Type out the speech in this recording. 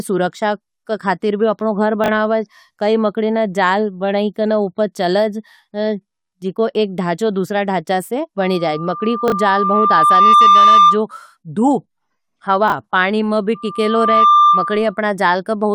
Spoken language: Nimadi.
सुरक्षा का खातिर भी अपनो घर बनावज। कई मकडीना जाल बनाई का न उपर चलज, जिको एक ढांचा दूसरा ढांचा से बनी जाएँ। मकडी को जाल बहुत असानी से बनाई जो धूप, हवा, पानी में भी टिकेलो रहें, मकडी अपना जाल का बहुत